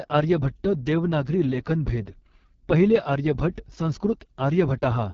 आर्यभट्ट देवनागरी लेखनभेद पहिले आर्यभट संस्कृत आर्यभटः